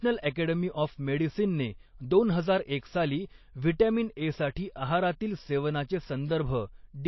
academy of मेडिसिनने दोन हजार एक साली व्हिटॅमिन ए साठी आहारातील सेवनाचे संदर्भ